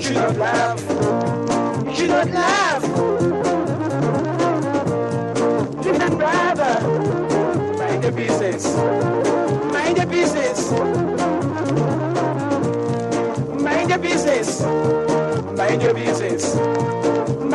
should not laugh. You should not laugh. Listen, brother. Mind your business. Mind your business your business. Mind your business.